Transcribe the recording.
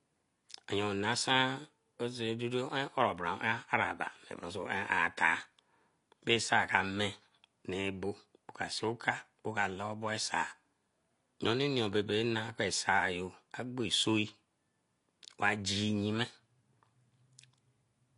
ayon nasan onsi odido on bere un araba on eh akah bae asai ka meh nebo oka si oka weeh ka loobo asai bebe nah bae sai agbo esoi agee yime.